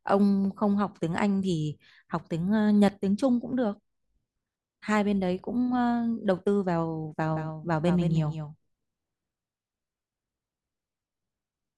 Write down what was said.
ông không học tiếng Anh thì học tiếng ờ, Nhật tiếng Trung cũng được hai bên đấy cũng ờ, đầu tư vào vào vào bên mình nhiều